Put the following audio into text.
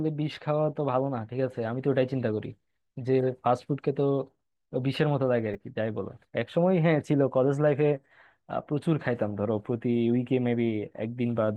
বিষ খাওয়া তো ভালো না ঠিক আছে আমি তো ওটাই চিন্তা করি যে ফাস্ট ফুড কে তো বিষের মতো লাগে আর কি যাই বলো এক সময় হ্যাঁ ছিল কলেজ লাইফে প্রচুর খাইতাম ধরো প্রতি উইকে মেবি একদিন বা